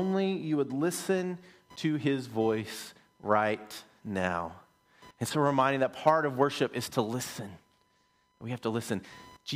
only you would listen to His voice right now. And so, reminding that part of worship is to listen. We have to listen.